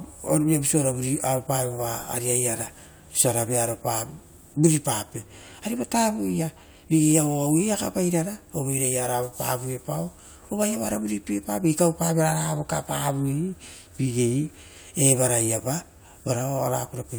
ora awepavo vova rioara vearo vuripape ivo tavula vigei uaia pogarapai rara ova auepavierao uva evara vuripie papeira ikaupavira rara avukapavoi evara iava vara ora